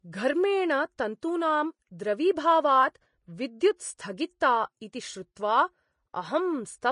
घर्मेण तन्तूनां द्रवीभावात् विद्युद् स्थगिता इति श्रुत्वा अहं